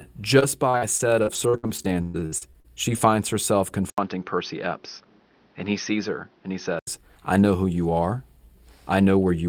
just by a set of circumstances, she finds herself confronting Percy Epps. And he sees her and he says, I know who you are, I know where you